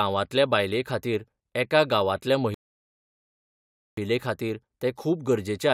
गांवांतल्या बायले खातीर एका गांवांतल्या महिले खातीर तें खूब गरजेचें